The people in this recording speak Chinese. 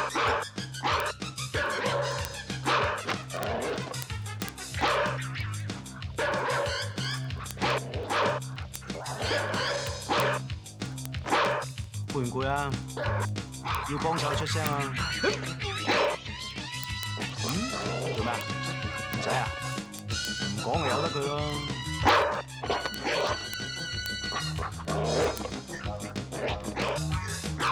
攰唔攰啊？要幫手出聲啊？咁做咩啊？使啊？唔講咪由得佢咯。